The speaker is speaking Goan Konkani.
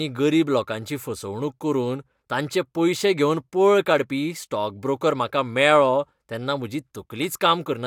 गरीब लोकांची फसवणूक करून तांचे पयशे घेवन पळ काडपी स्टॉक ब्रोकर म्हाका मेळ्ळो तेन्ना म्हजी तकलीच काम करना